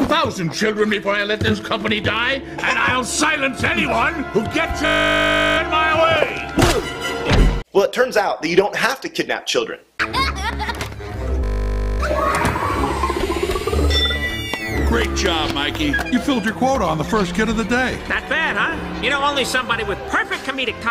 thousand children before I let this company die, and I'll silence anyone who gets in my way! Well, it turns out that you don't have to kidnap children. Great job, Mikey. You filled your quota on the first kid of the day. Not bad, huh? You know, only somebody with perfect comedic